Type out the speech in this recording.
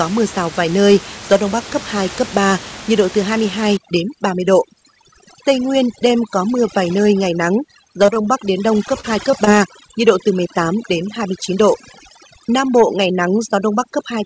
mưa rào vài nơi, gió đông bắc cấp 2, cấp 3, nhiệt độ từ 22 đến 30 độ. Tây Nguyên đêm có mưa vài nơi, ngày nắng, gió đông bắc đến đông cấp 2, cấp 3, nhiệt độ từ 18 đến 29 độ. Nam Bộ ngày nắng, gió Đông Bắc cấp 2, cấp 3,